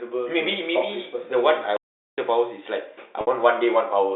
maybe maybe the one I powers is like I want one day one power